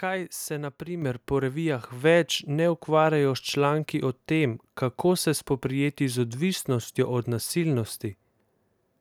se na primer po revijah več ne ukvarjajo s članki o tem, kako se spoprijeti z odvisnostjo od nasilnosti?